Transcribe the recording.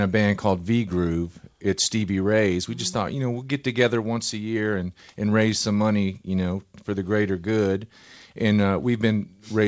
a band called V Groove. It's Stevie Ray's. We just thought, you know, we'll get together once a year and and raise some money, you know, for the greater good. And uh, we've been